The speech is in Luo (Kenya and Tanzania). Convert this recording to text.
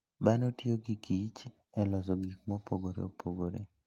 Dhano tiyo gi kich e loso gik mopogore opogore.